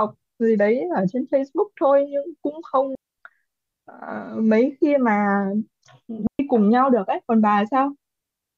học gì đấy ở trên Facebook thôi nhưng cũng không ờ, mấy khi mà đi cùng nhau được ấy còn bà sao